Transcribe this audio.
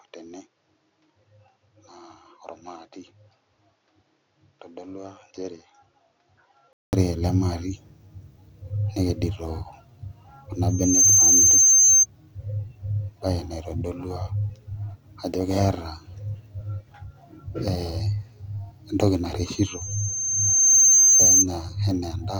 naa ormaati kiidim aitodolu nchere ore ele maati nekedito kuna benek naanyori embaye naitodolua ajo keeta ee entoki narreshito pee enya enaa endaa